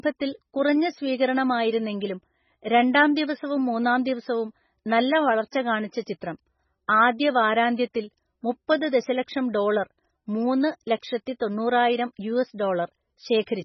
കുറഞ്ഞ സ്വീകരണമായിരുന്നെങ്കിലും രണ്ടാം ദിവസവും മൂന്നാം ദിവസവും നല്ല വളർച്ച കാണിച്ച ചിത്രം ആദ്യ വാരാന്ത്യത്തിൽ മുപ്പത് ദശലക്ഷം ഡോളർ (മൂന്ന് ലക്ഷത്തി തൊണ്ണൂറായിരം യുഎസ് ഡോളർ) ശേഖരിച്ചു.